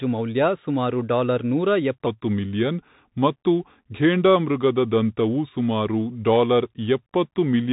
ಮೌಲ್ಯ ಸುಮಾರು ಡಾಲರ್ ನೂರ ಎಪ್ಪತ್ತು ಮಿಲಿಯನ್ ಮತ್ತು ಘೇಂಡಾಮೃಗದ ದಂತವು ಸುಮಾರು ಡಾಲರ್ ಎಪ್ಪತ್ತು